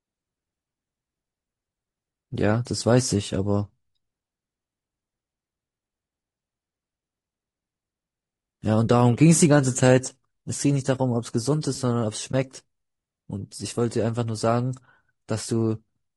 ja, das weiß ich, aber ja, und darum ging es die ganze Zeit. Es ging nicht darum, ob es gesund ist, sondern ob es schmeckt. Und ich wollte dir einfach nur sagen, dass du